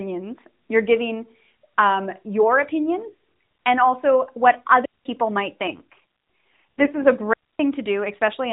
opinions. You're giving um, your opinion and also what other people might think. This is a great thing to do, especially